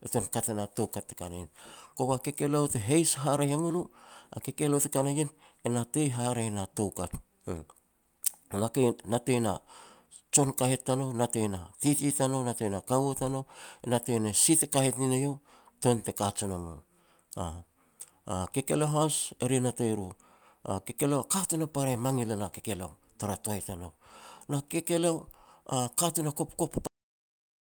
e tuan kat e na toukat te ka na ien. Kova kekeleo te heis haraeh e mu lo, a kekeleo te ka na ien e natei haraeh na tou kat, uuh. Natei na jon kahet tanou, natei na tete tanou, natei na kaua tanou, natei ne si te kahet ne no eiau, tuan te kajn wa nou. A-a kekeleo has, eri natei ru a kekeleo katun a para mangil e na kekeleo tara toai tanou, na kekeleo a katun a kopkop